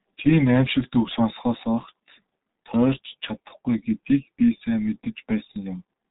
Тийм «аймшигт» үг сонсохоос огт тойрч чадахгүй гэдгийг би сайн мэдэж байсан юм.